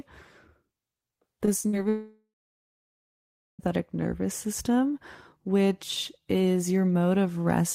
This nerve parasympathetic nervous system, which is your mode of rest